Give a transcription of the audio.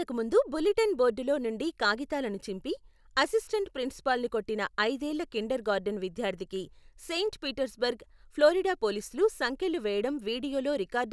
అంతకుముందు బులెటిన్ బోర్డులో నుండి కాగితాలను చింపి, అసిస్టెంట్ ప్రిన్సిపాల్ను కొట్టిన ఐదేళ్ల కిండర్ గార్టెన్ విద్యార్థికి సెయింట్ పీటర్స్బర్గ్, ఫ్లోరిడా పోలీసులు సంకెళ్లు వేయడం వీడియోలో రికార్డు